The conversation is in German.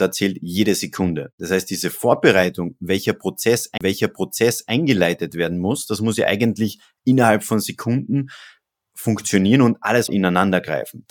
da zählt jede Sekunde. Das heißt, diese Vorbereitung, welcher Prozess eingeleitet werden muss, das muss ja eigentlich innerhalb von Sekunden funktionieren und alles ineinander greifen.